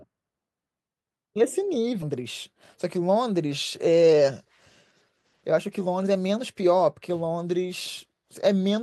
esse nível. Londres. Só que Londres é. Eu acho que Londres é menos pior, porque Londres é menos.